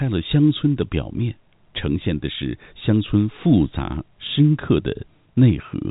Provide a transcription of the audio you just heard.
了乡村的表面。呈现的是乡村复杂深刻的内核，